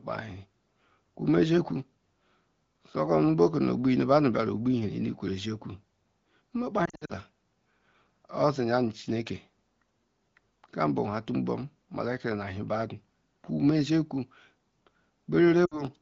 mmkpehie kum zzi okwu sorkobu badu biaru gbuyi ehia kwuru ezi okwu nmekpehie zila ozinuyanu chineke ka bonha tu born nu chie badu kwum ezikwu